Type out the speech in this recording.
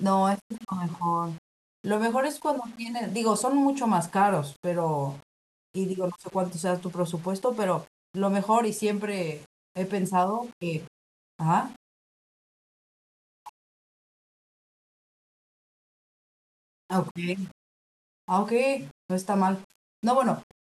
No, esto es lo mejor. Lo mejor es cuando tiene, digo, son mucho más caros, pero, y digo, no sé cuánto sea tu presupuesto, pero lo mejor y siempre he pensado que, ajá, ah, ok, ah, ok, no está mal. No, bueno,